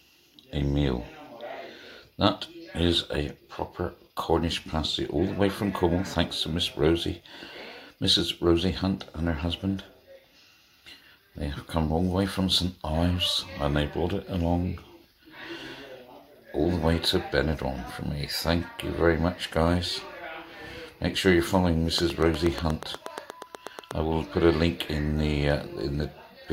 a meal. That is a proper Cornish pasty, all the way from Cornwall, thanks to Miss Rosie, Mrs. Rosie Hunt and her husband. They have come all the way from St. Ives and they brought it along all the way to Benidorm for me. Thank you very much, guys. Make sure you're following Mrs. Rosie Hunt. I will put a link in the uh, in the